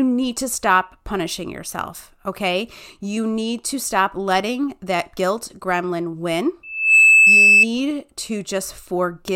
need to stop punishing yourself. Okay. You need to stop letting that guilt gremlin win. You need to just forgive